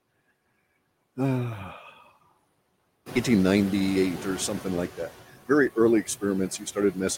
Uh, 1898 or something like that. Very early experiments, he started messing